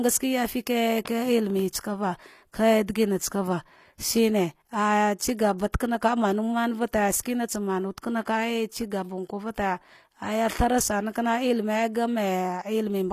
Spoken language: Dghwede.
ngaske yefika ka ilune tsaua ka ke digna tsava shine al gbada takara ka manumanvete skenatsa manwude eciya ba vate aja thara sana kana lime gane limen